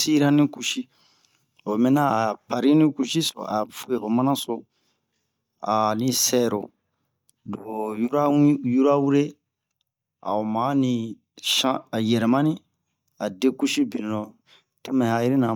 siriya ni kushi oyi miniyan a pari ni kushi si a fuwe wo mana so ani sɛro lo yura yura wure a o ma ni shan- a yɛrɛma ni a de kushi binu na to mɛ ha'irina